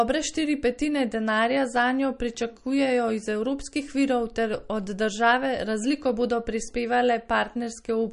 Dobre štiri petine denarja zanjo pričakujejo iz evropskih virov ter od države, razliko bodo prispevale partnerske